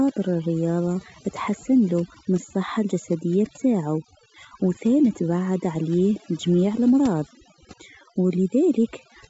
لخاطر الرياضه إتحسن له مالصحه الجسديه بتاعه وثاني تبعد عليه جميع لمراض ولذلك